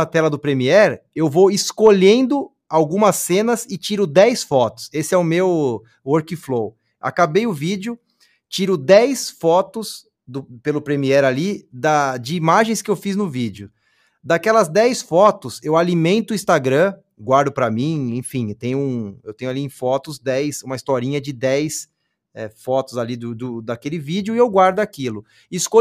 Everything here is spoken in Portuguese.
tela do Premiere, eu vou escolhendo algumas cenas e tiro 10 fotos. Esse é o meu workflow. Acabei o vídeo, tiro 10 fotos do, pelo Premiere ali da, de imagens que eu fiz no vídeo. Daquelas 10 fotos, eu alimento o Instagram, guardo para mim, enfim, tem um, eu tenho ali em fotos 10, uma historinha de 10 é, fotos ali do, do, daquele vídeo e eu guardo aquilo. Escolho